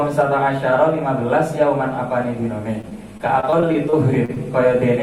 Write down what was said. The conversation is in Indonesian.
khamsata asyara 15 yauman apa apane dinone Kaakol tuhrim Kaya dene